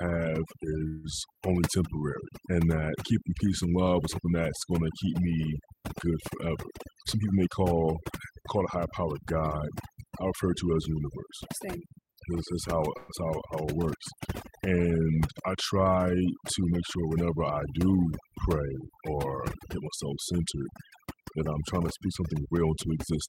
have is only temporary, and that keeping peace and love is something that's going to keep me good forever. Some people may call call a higher power God. I refer to it as the universe. Same. This is how how, how it works. And I try to make sure whenever I do pray or get myself centered, that I'm trying to speak something real into existence.